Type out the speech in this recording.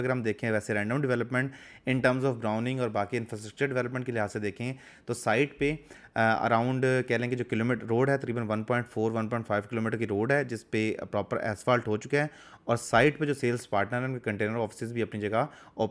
अगर हम देखें वैसे random development in terms of browning और बाकी इंफ्रास्ट्रक्चर डेवलपमेंट के लिहाज से देखें तो साइट पर अराउंड कह लेंगे जो किलोमीटर रोड है तकरीबन 1.4 1.5 किलोमीटर की रोड है जिस पे प्रॉपर एसफाल्ट हो चुका है और साइट पे जो सेल्स पार्टनर हैं उनके कंटेनर ऑफिस भी अपनी जगह